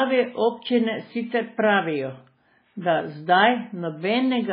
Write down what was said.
občine sicer pravijo, da zdaj nobenega